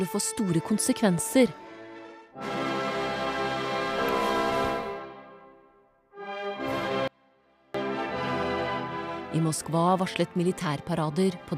få store konsekvenser I Moskva varslet militærparader på